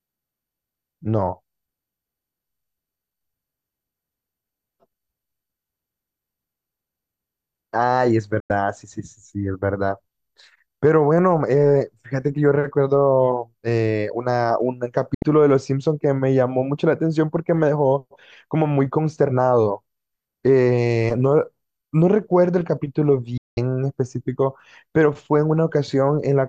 No. Ay, es verdad, sí, sí, sí, sí, es verdad. Pero bueno, eh, fíjate que yo recuerdo eh, una, un capítulo de Los Simpson que me llamó mucho la atención porque me dejó como muy consternado. Eh, no, no recuerdo el capítulo bien específico, pero fue en una ocasión en la